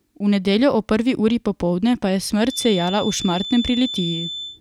V nedeljo ob prvi uri popoldne pa je smrt sejala v Šmartnem pri Litiji.